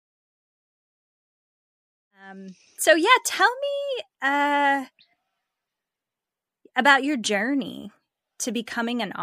some little readers' hands. Um, so, yeah, tell me uh, about your journey to becoming an